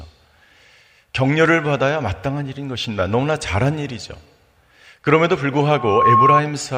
격려를 받아야 마땅한 일인 것입니다. 너무나 잘한 일이죠. 그럼에도 불구하고 에브라임